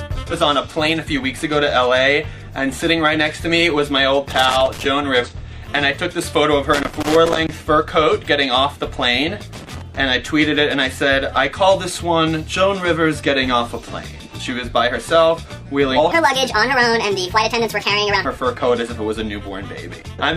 was on a plane a few weeks ago to LA and sitting right next to me was my old pal Joan Rivers and I took this photo of her in a floor-length fur coat getting off the plane and I tweeted it and I said, I call this one Joan Rivers getting off a plane. She was by herself, wheeling all her luggage on her own, and the flight attendants were carrying around her fur coat as if it was a newborn baby. I'm